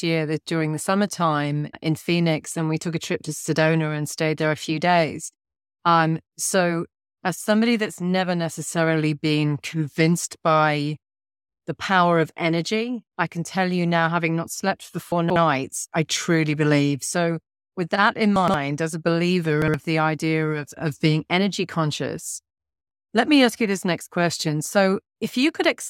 year that during the summertime in Phoenix, and we took a trip to Sedona and stayed there a few days. Um, so as somebody that's never necessarily been convinced by the power of energy, I can tell you now, having not slept for four nights, I truly believe. So, with that in mind, as a believer of the idea of, of being energy conscious, let me ask you this next question. So, if you could